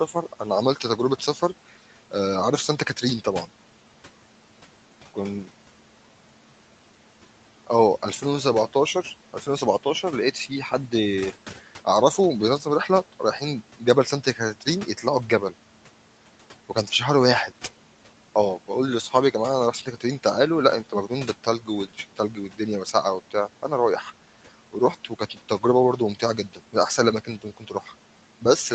السفر انا عملت تجربه سفر آه عارف سانتا كاترين طبعا كن اه 2017 2017 لقيت في حد اعرفه بينظم رحله رايحين جبل سانت كاترين يطلعوا الجبل وكان في شهر واحد اه بقول لاصحابي يا جماعه انا رايح سانت كاترين تعالوا لا انت مجنون ده التلج والتلج والدنيا وسقعه وبتاع انا رايح ورحت وكانت التجربه برضه ممتعه جدا من احسن الاماكن اللي ممكن تروحها بس